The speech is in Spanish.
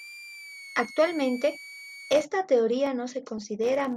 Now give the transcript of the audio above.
Actualmente, esta teoría no se considera